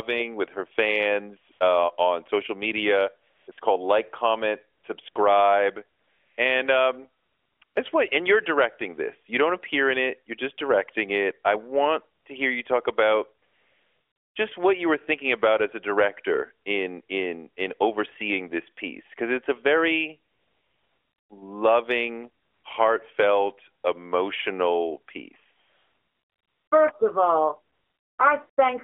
loving with her fans uh, on social media. It's called Like, Comment, Subscribe. And um, what, and you're directing this. You don't appear in it, you're just directing it. I want to hear you talk about just what you were thinking about as a director in in in overseeing this piece because it's a very loving heartfelt emotional piece first of all I thank